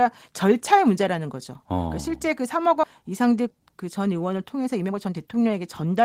절차의 문제라는 거죠. 어. 그러니까 실제 그 3억 이상득 그전 의원을 통해서 이명박 전 대통령에게 전달이